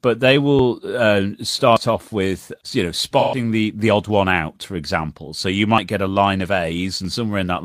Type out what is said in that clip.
but they will uh, start off with you know spotting the the odd one out, for example. So you might get a line of A's, and somewhere in that